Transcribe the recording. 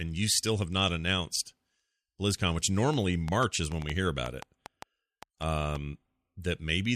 and you still have not announced BlizzCon, which normally March is when we hear about it, um, that maybe